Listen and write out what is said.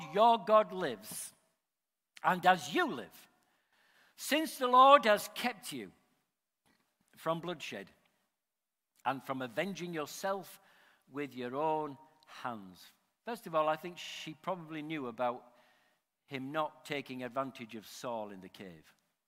your God lives, and as you live, since the Lord has kept you from bloodshed and from avenging yourself with your own hands. First of all, I think she probably knew about him not taking advantage of Saul in the cave.